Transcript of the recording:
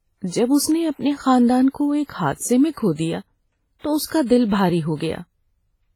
جب اس نے اپنے خاندان کو ایک حادثے میں کھو دیا تو اس کا دل بھاری ہو گیا۔